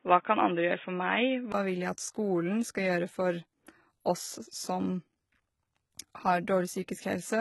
Hva kan andre gjøre for meg, hva vil jeg at skolen skal gjøre for oss s som har dårlig psykisk helse.